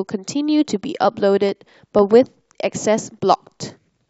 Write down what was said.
continue to be uploaded but with access blocked